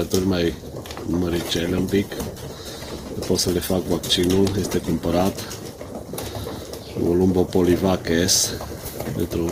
mai măricele un pic pot să le fac vaccinul, este cumpărat o lumbă polivac S pentru